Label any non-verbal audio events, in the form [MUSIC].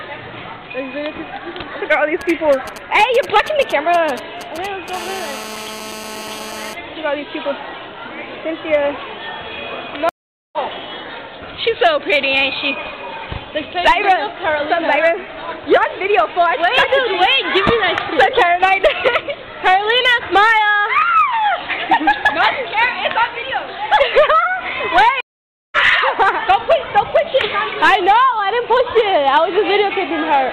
Look at all these people. Hey, you're blocking the camera. Okay, let's go over there. Look at all these people. Cynthia. No! She's so pretty, ain't she? Lyra. Lyra. You're on video for us. Wait, dude, wait. Give me that shit. So Caroline. Carolina, smile. [LAUGHS] Not Karen. It's on video. [LAUGHS] wait, Ah! [LAUGHS] Don't push, don't push it. I know. I didn't push it. I was just videotaping her.